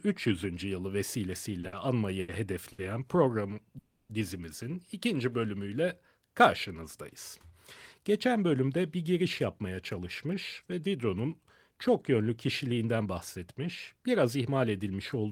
300. yılı vesilesiyle anmayı hedefleyen program dizimizin ikinci bölümüyle karşınızdayız. Geçen bölümde bir giriş yapmaya çalışmış ve Diderot'un çok yönlü kişiliğinden bahsetmiş, biraz ihmal edilmiş